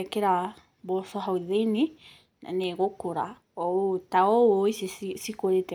tũgekĩra mboco hau thĩiniĩ na nĩĩgũkũra ta ũũ ici cikũrĩte.